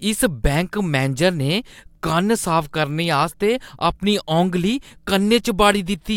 इस bank manager ने कन्न साफ करने आस्तै अपनी औंगली कन्नै च बाड़ी दित्ती